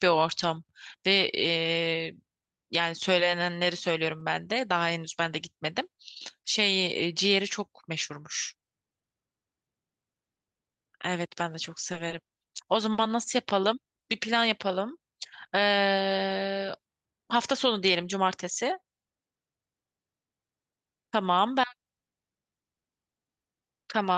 bir ortam ve e, yani söylenenleri söylüyorum ben de. Daha henüz ben de gitmedim. Şey e, ciğeri çok meşhurmuş. Evet ben de çok severim. O zaman nasıl yapalım? Bir plan yapalım. Ee, hafta sonu diyelim cumartesi. Tamam ben tamam.